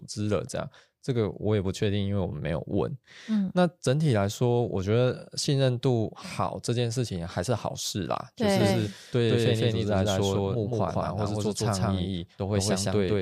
织了这样。这个我也不确定，因为我们没有问。嗯，那整体来说，我觉得信任度好这件事情还是好事啦。就是对非营利组织来说，募款啊，或是做倡议，都会相对